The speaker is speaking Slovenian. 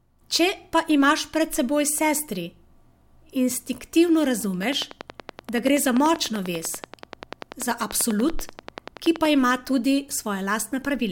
Če pa imaš pred seboj sestri, instinktivno razumeš, da gre za močno vez, za absolut, ki pa ima tudi svoja lastna pravila.